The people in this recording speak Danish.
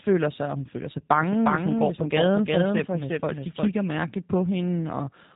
føler sig, hun føler sig bange, hvis hun går på gaden for eksempel, at folk de kigger mærkeligt på hende, og,